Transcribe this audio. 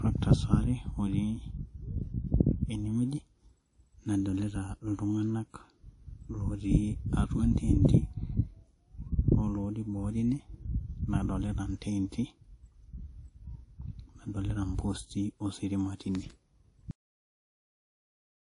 tractors aare otii enewueji nadolita iltung'anak otii atua intenti oo lotii boo teine nadolita intenti nadolita impoosti ositima teine.